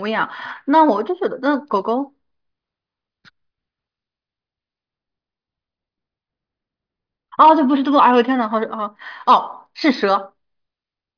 物养，那我就觉得那狗狗哦，这不是这个，哎呦我天呐，好哦哦是蛇，